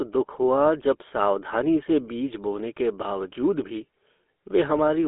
दुख हुआ जब सावधानी से बीज बोने के बावजूद भी वे हमारी